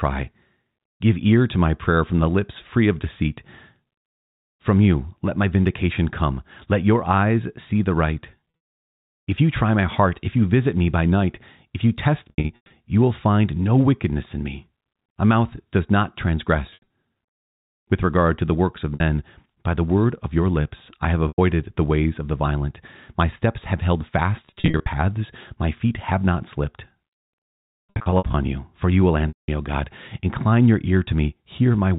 cry. Give ear to my prayer from the lips free of deceit. From you, let my vindication come. Let your eyes see the right. If you try my heart, if you visit me by night, if you test me, you will find no wickedness in me. A mouth does not transgress. With regard to the works of men, by the word of your lips, I have avoided the ways of the violent. My steps have held fast to your paths, my feet have not slipped. I call upon you, for you will answer me, O God. Incline your ear to me, hear my